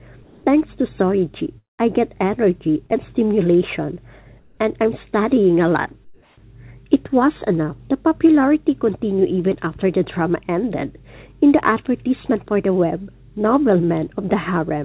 Thanks to Seo Ye Ji, I get energy and stimulation, and I'm studying a lot. It was enough. The popularity continued even after the drama ended. In the advertisement for the web, Nobleman of the Harem,